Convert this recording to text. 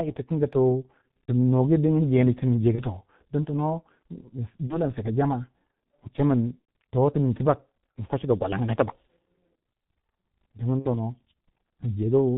ᴛɪ ʏᴀᴋᴜɴɪɪ ᴅᴏɴ ᴛᴏɴᴏ ɪɴᴊᴇɢᴜ ɪɴɴᴜɢᴜ ᴛᴇɴɢ ʙᴜʀᴍᴜ, ɪɴʏᴀ ʏɪᴛᴋɪɴɢɪ ᴛɪɴ ɴᴜɢᴜ ᴅɪɴɢɪɴ ᴊᴇɴɪ